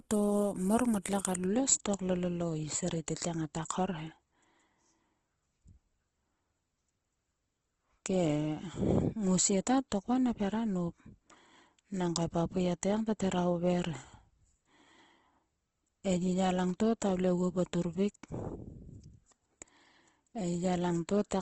to mor ngotle ka llues to klolo o is ri tete ngata khor he. Ke ngousie ta tok va nap hera nop. Nangko e papui atgiang thera hover he. E yiya langto ta vle oguon poturvik. E yiya langto ta